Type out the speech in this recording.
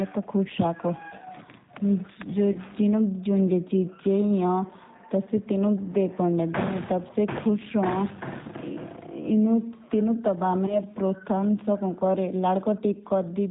टी कुश राखो। या जो तिनुक चीज़ चाय से सबसे आगे है। एतली से कुश राव या द्वि। या इटली तिनुक कुशी